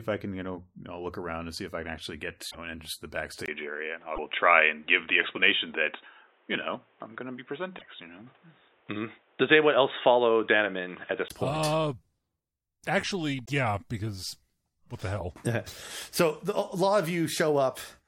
if I can, you know, I'll look around and see if I can actually get to, know, and just the backstage area. And I will try and give the explanation that you know, I'm going to be presenting next, you know. Mm-hmm. Does anyone else follow Danamin at this point? Uh, actually, yeah, because what the hell? so the, a lot of you show up.